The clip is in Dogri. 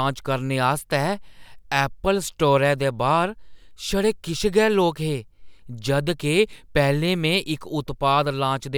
लांच करने आस्तै ऐप्पल स्टोरै दे बाह्‌र छड़े किश गै लोक हे जद् के पैह्‌लें में इक उत्पाद लांच